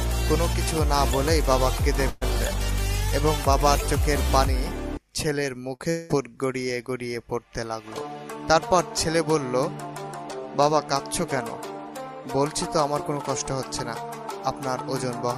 কোনো কিছু না বলেই বাবা কেঁদে ফেললেন এবং বাবার চোখের পানি ছেলের মুখের উপর গড়িয়ে গড়িয়ে পড়তে লাগলো তারপর ছেলে বলল বাবা কাঁদছ কেন বলছি তো আমার কোনো কষ্ট হচ্ছে না আপনার ওজন বহন